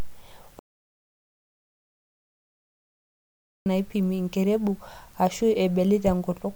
naipim enkirebuk ashua ebeli tenkut.